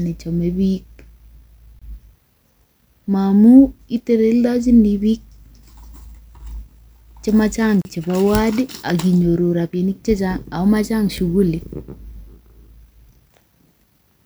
nechome biik, momu iteleldojini biik chemachang chebo ward akinyoru rabinik chechang ago machang shughuli